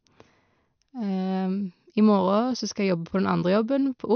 I morgen så skal jeg jobbe på den andre jobben, på